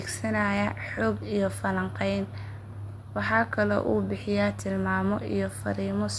adeegsanaya xog iyo falanqeyn. Waxaa kaloo uu bixiya tilmaamo iyo farriimo